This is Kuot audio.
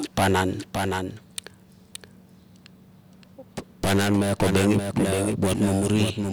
panan. Panan maiang kobengip la buat